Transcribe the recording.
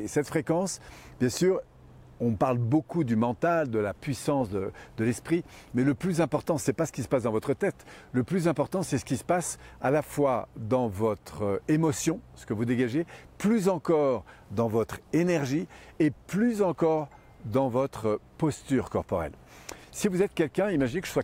Et cette fréquence, bien sûr, on parle beaucoup du mental, de la puissance de, l'esprit, mais le plus important, ce n'est pas ce qui se passe dans votre tête. Le plus important, c'est ce qui se passe à la fois dans votre euh, émotion, ce que vous dégagez, plus encore dans votre énergie et plus encore dans votre posture corporelle. Si vous êtes quelqu'un, imaginez que je sois